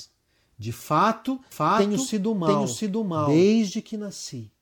De fato, tenho sido mal desde que nasci.